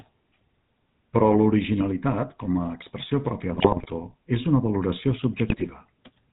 Però l'originalitat, com a expressió pròpia de l'autor, és una valoració subjectiva.